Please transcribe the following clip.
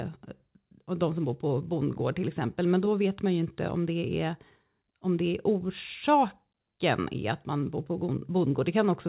är de som bor på bondgård till exempel, men då vet man ju inte om det är, om det är orsaken i att man bor på bondgård. Det kan också